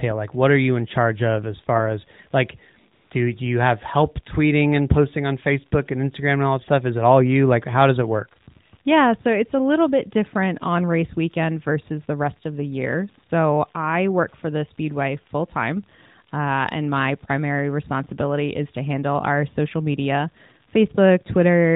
Like, what are you in charge of as far as like, do, do you have help tweeting and posting on Facebook and Instagram and all that stuff? Is it all you? Like, how does it work? Yeah, so it's a little bit different on race weekend versus the rest of the year. So I work for the Speedway full time, uh, and my primary responsibility is to handle our social media Facebook, Twitter,